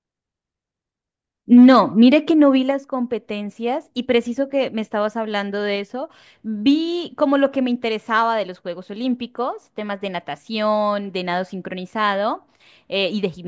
No, mira que no vi las competencias y preciso que me estabas hablando de eso, vi como lo que me interesaba de los Juegos Olímpicos, temas de natación, de nado sincronizado eh, y de